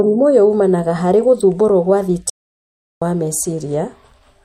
Mũrimũ ũyũ ũmanaga harĩ gũthumbũrwo kwa thitima wa meciria,